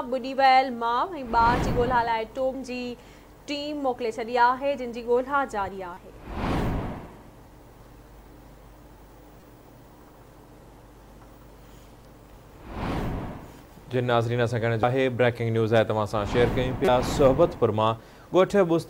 बुरी वियल माँ बार की गोल्हा लाए टोबन की टीम मोके छी है जिनकी गोल्हा जारी है जिन नाज़रीन असांखे आहे ब्रेकिंग न्यूज़ है तव्हां सां शेयर कयूं पिया सोहबत मां ॻोठ